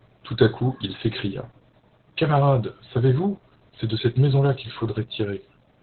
Tout à coup il s'écria : Camarades, savez-vous ? c'est de cette maison-là qu'il faudrait tirer.